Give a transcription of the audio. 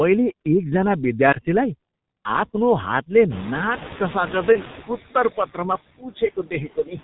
मैले एकजना विद्यार्थीलाई आफ्नो हातले नाक सफा गर्दै उत्तरपत्रमा पुछेको देखेको नि।